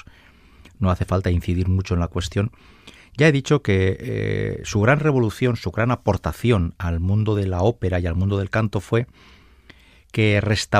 no hace falta incidir mucho en la cuestión, ya he dicho que eh, su gran revolución, su gran aportación al mundo de la ópera y al mundo del canto fue que restauró